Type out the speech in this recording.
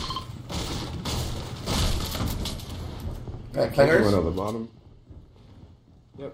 Got clingers? One on the bottom. Yep.